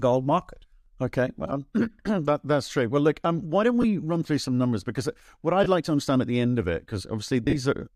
gold market. Okay, well, that, that's true. Well, look, um, why don't we run through some numbers? Because uh, what I'd like to understand at the end of it, because obviously these are